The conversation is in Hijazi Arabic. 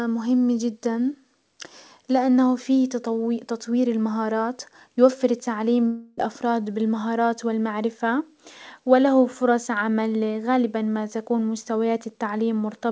مهم جدا لانه في تطوير المهارات يوفر التعليم الافراد بالمهارات والمعرفة وله فرص عمل، غالبا ما تكون مستويات التعليم مرتبطة